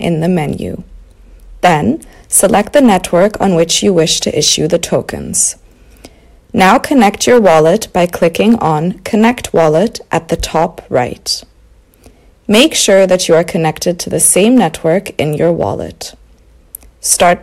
in the menu. Then, select the network on which you wish to issue the tokens. Now connect your wallet by clicking on Connect Wallet at the top right. Make sure that you are connected to the same network in your wallet. Start